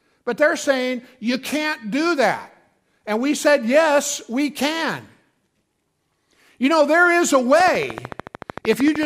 But they're saying you can't do that. And we said, "Yes, we can." You know, there is a way. If you just